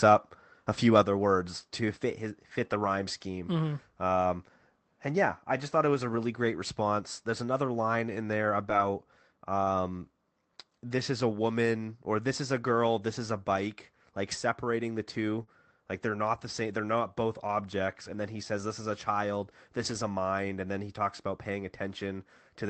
up a few other words to fit his fit the rhyme scheme. Mm-hmm. Um, and yeah, I just thought it was a really great response. There's another line in there about um, this is a woman or this is a girl, this is a bike, like separating the two. Like they're not the same, they're not both objects. And then he says, This is a child, this is a mind. And then he talks about paying attention to the